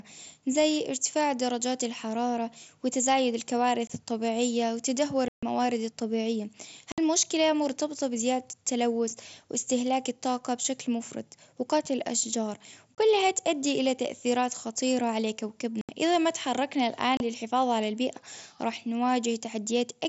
زي إرتفاع درجات الحرارة وتزايد الكوارث الطبيعية، وتدهور الموارد الطبيعية، هالمشكلة مرتبطة بزيادة تلوث وإستهلاك الطاقة بشكل مفرط. وقتل الأشجار، كلها تؤدي إلى تأثيرات خطيرة على كوكبنا، إذا ما تحركنا الآن للحفاظ على البيئة، راح نواجه تحديات